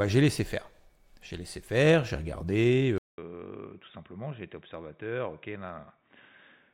bah, j'ai laissé faire. J'ai laissé faire, j'ai regardé, euh, tout simplement, j'ai été observateur, ok,